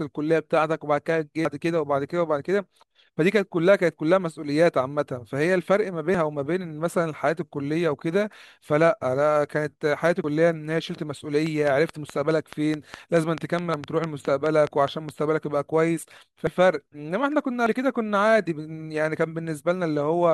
الكليه بتاعتك وبعد كده الجيش وبعد كده وبعد كده وبعد كده فدي كانت كلها كانت كلها مسؤوليات عامة فهي الفرق ما بينها وما بين مثلا الحياة الكلية وكده فلا أنا كانت حياة الكلية إن هي شلت مسؤولية عرفت مستقبلك فين لازم أن تكمل عشان تروح لمستقبلك وعشان مستقبلك يبقى كويس فدي الفرق إنما إحنا كنا قبل كده كنا عادي بن- يعني كان بالنسبة لنا اللي هو